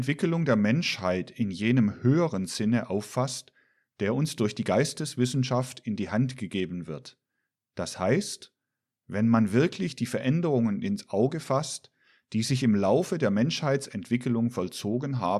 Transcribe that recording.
Entwicklung der Menschheit in jenem höheren Sinne auffasst, der uns durch die Geisteswissenschaft in die Hand gegeben wird. Das heißt, wenn man wirklich die Veränderungen ins Auge fasst, die sich im Laufe der Menschheitsentwicklung vollzogen